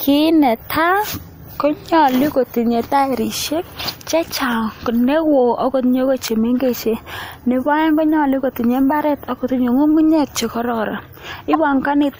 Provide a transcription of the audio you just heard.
Kit netai konyolu kotinye tairisiek chechang. Newo akoi chemengechen ,nebo oeng konyolu kotinye imbaret ak kotinye ngungunyek che kororon. Ipongoni